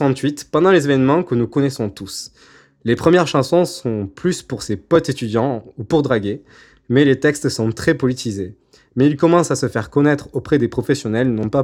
68, pendant les événements que nous connaissons tous. Les premières chansons sont plus pour ses potes étudiants ou pour draguer, mais les textes sont très politisés. Mais il commence à se faire connaître auprès des professionnels, non pas